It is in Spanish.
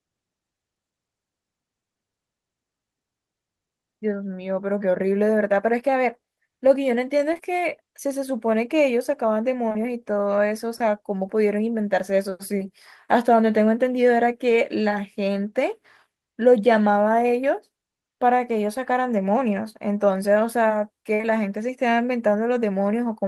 Dios mío, pero qué horrible de verdad. Pero es que, a ver, lo que yo no entiendo es que si se supone que ellos sacaban demonios y todo eso, o sea, ¿cómo pudieron inventarse eso? Sí, hasta donde tengo entendido era que la gente los llamaba a ellos para que ellos sacaran demonios. Entonces, o sea, que la gente se estaba inventando los demonios o cómo